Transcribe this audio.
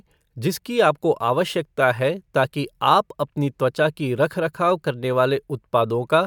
जिसकी आपको आवश्यकता है ताकि आप अपनी त्वचा की रख रखाव करने वाले उत्पादों का